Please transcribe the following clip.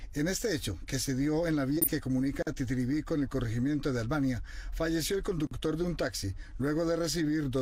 En este hecho, que se dio en la vía que comunica Titiribí con el corregimiento de Albania, falleció el conductor de un taxi luego de recibir dos